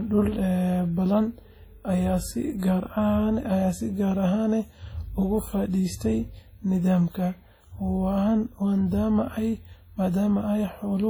ballaaran ayaa si gaar ah uga faa’iideysta nidaamkan, maadaama ay